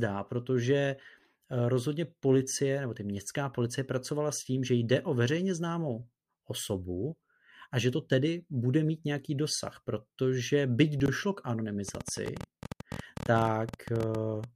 protože Eh, rozhodně policie, nebo ty městská policie pracovala s tím, že jde o veřejně známou osobu a že to tedy bude mít nějaký dosah, protože byť došlo k anonymizaci, tak eh,